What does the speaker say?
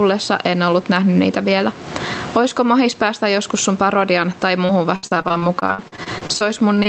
tullessa en ollut nähnyt niitä vielä. Oisko mahis päästä joskus sun parodian tai muuhun vastaavaan mukaan? Se olisi mun niin